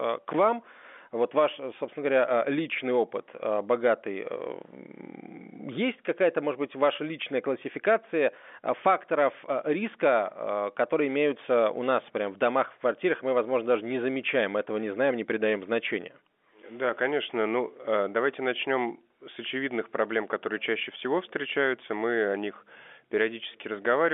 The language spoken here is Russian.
э, к вам. Вот ваш, собственно говоря, э, личный опыт э, богатый. Есть какая-то, может быть, ваша личная классификация факторов риска, которые имеются у нас прямо в домах, в квартирах? Мы, возможно, даже не замечаем этого, не знаем, не придаем значения. Да, конечно. Ну, давайте начнем с очевидных проблем, которые чаще всего встречаются, мы о них периодически разговариваем,